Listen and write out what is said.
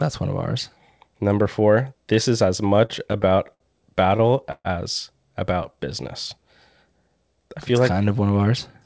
That's one of ours. Number four, this is as much about battle as about business. I feel That's like kind of one of ours.